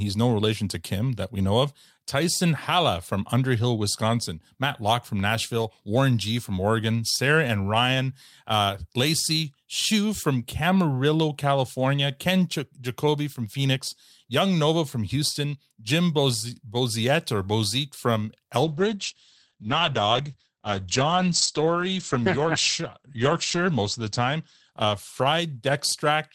he's no relation to Kim that we know of. Tyson Halla from Underhill, Wisconsin, Matt Locke from Nashville, Warren G from Oregon, Sarah and Ryan, uh, Lacey Shu from Camarillo, California, Ken Ch- Jacoby from Phoenix, Young Nova from Houston, Jim Boziet or Boziet from Elbridge, Nadog, uh, John Story from Yorkshire, Yorkshire most of the time, uh, Fried Dextracts